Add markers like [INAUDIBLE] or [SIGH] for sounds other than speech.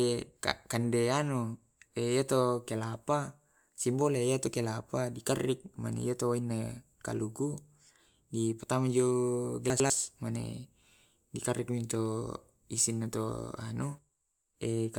kande, kande [HESITATION] yato kelapa simbole ya itu kelapa dikarrik mane iyatu waena kaluku dipattama jo gelas mane di karri tu isin anto [HESITATION]